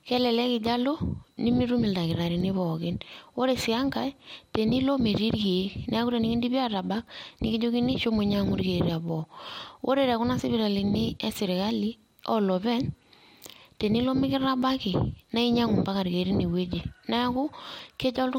kelelek ijo alo mitum ildakitarini pookin. Ore si enkae, tenilo metii irkeek. Neeku tenikidipi atabak, nikijokini shomo nyang'u irkeek teboo. Ore tekuna sipitalini esirkali oloopeny, tenilo mikitabaki, na inyang'u mpaka irkeek teinewueji. Neeku, kejo